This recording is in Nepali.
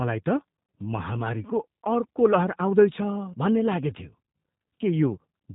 मलाई त महामारीको अर्को लहर आउँदैछ भन्ने लागेथ्यो। के यो